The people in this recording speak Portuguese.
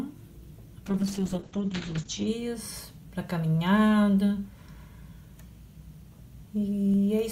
para você usar todos os dias, para caminhada. E é